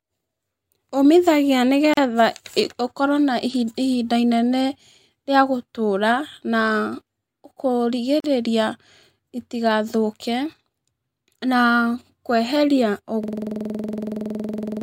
Ũmithagaia nĩgetha ũkorwo na i ihinda inene rĩa gũtũra, na kũrigĩrĩria itigathũke, na kweheria